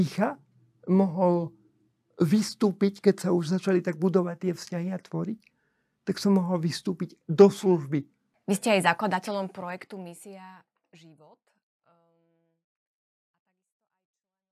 ticha mohol vystúpiť, keď sa už začali tak budovať tie vzťahy a tvoriť, tak som mohol vystúpiť do služby. Vy ste aj zakladateľom projektu Misia Život. Um, a takisto aj členom